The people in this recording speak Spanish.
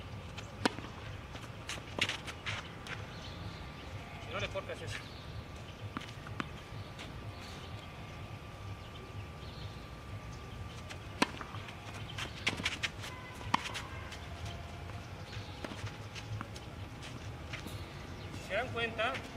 No le cortas eso. Si se dan cuenta,